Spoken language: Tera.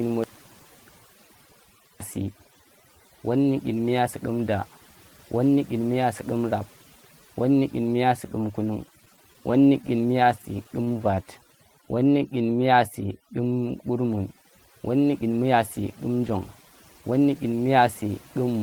won ndu dyin miyasi ƙum da, won ndu dyin miyasi ƙum rab, won ndu dyin miyasi ƙum kunun, won nu dyin miyasi ƙum vat, won nu dyin miyasi ƙum kurmun, won nu dyin miyasi ƙum njong, won nu dyin miyasi ƙum